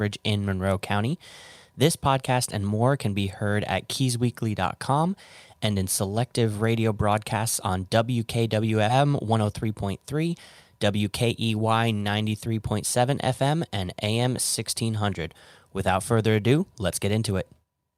in Monroe County. This podcast and more can be heard at keysweekly.com and in selective radio broadcasts on WKWF FM 103.3, WKEY 93.7 FM, and AM 1600. Without further ado, let's get into it.